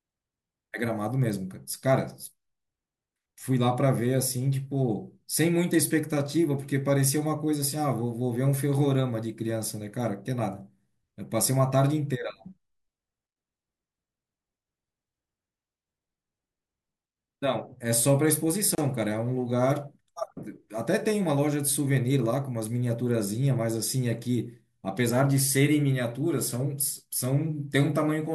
É Gramado mesmo, cara. Cara, fui lá para ver assim, tipo, sem muita expectativa, porque parecia uma coisa assim, ah, vou, vou ver um ferrorama de criança, né, cara? Que nada. Eu passei uma tarde inteira. Não, é só para exposição, cara. É um lugar. Até tem uma loja de souvenir lá com umas miniaturazinhas, mas assim, aqui, apesar de serem miniaturas, são, são, tem um tamanho